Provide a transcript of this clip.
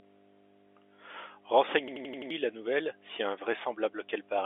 «Renseignements la nouvelle, si invraisemblable qu'elle